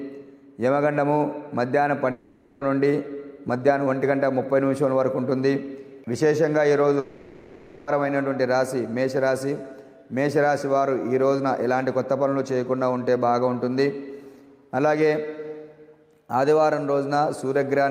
యమగండము మధ్యాహ్నం పన్నెండు నుండి మధ్యాహ్నం ఒంటి గంట ముప్పై నిమిషముల వరకు ఉంటుంది విశేషంగా ఈరోజు ఘాతవారమైనటువంటి రాశి మేషరాశి మేషరాశి వారు ఈ రోజున ఎలాంటి కొత్త పనులు చేయకుండా ఉంటే బాగా ఉంటుంది అలాగే ఆదివారం రోజున సూర్యగ్రహానికి